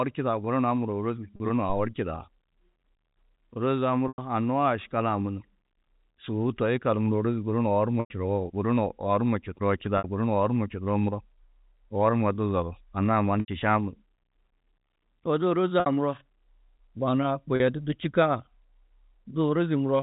čidaa, guru ni a muro ôrozi, guru ni oor čidaa. Ôroze-ã muro anua aškela-ã munum. Sûbou toi yikallu muro, ôrozi guru ni oor numa čuruú guru ni oor numa čuduroo čidaa, guru ni oor numa čuduroo muro, oor numa du zodú. Anna-ã mannu šiša-ã munum. Odu ôroze-ã muro maana-ã kôi a di du čîkã, du ôrozi muro